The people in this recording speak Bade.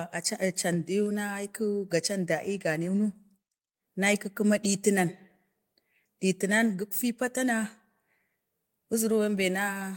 canduyu naku ga canda ii ganen no nalku kuma ɗitinan, ɗitinan gigtee pata na uziru beembe na